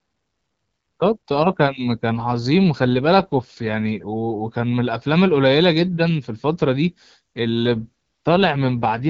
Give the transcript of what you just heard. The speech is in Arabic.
بالظبط اه كان كان عظيم وخلي بالك وف يعني و- وكان من الافلام القليله جدا في الفتره دي اللي طالع من بعديها